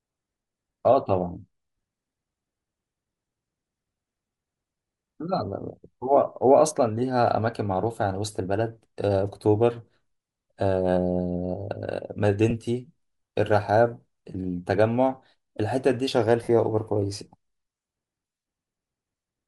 اه طبعا لا لا لا هو هو اصلا ليها اماكن معروفة يعني وسط البلد آه اكتوبر آه مدينتي الرحاب التجمع الحتت دي شغال فيها اوبر كويس يعني،